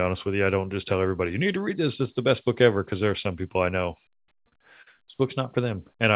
honest with you. I don't just tell everybody, you need to read this. It's the best book ever. Cause there are some people I know this book's not for them. And I